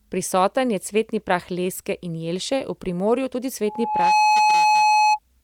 Prisoten je cvetni prah leske in jelše, v Primorju tudi cvetni prah cipresovk.